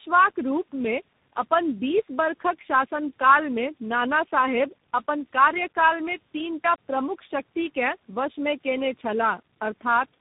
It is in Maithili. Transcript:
पेशवाक रूपमे अपन बीस वर्षक शासनकालमे नानासाहेब अपन कार्यकालमे तीनटा प्रमुख शक्तिकेँ वशमे कयने छलाह, अर्थात्।